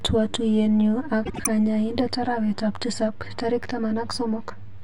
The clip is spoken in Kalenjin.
tuiyenyu ak kanyaindet arawetap tisap tarik taman ak somok.